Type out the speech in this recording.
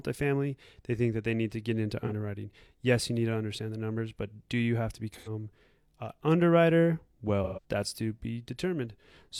multifamily, they think that they need to get into underwriting. Yes, you need to understand the numbers, but do you have to become an underwriter? Well, that's to be determined.